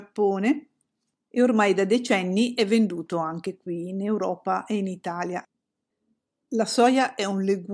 Giappone e ormai da decenni è venduto anche qui in Europa e in Italia. La soia è un